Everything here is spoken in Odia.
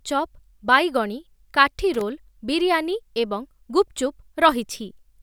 ଚପ୍, ବାଇଗଣୀ, କାଠି ରୋଲ୍, ବିରିୟାନୀ ଏବଂ ଗୁପ୍‌ଚୁପ୍‌ ରହିଛି ।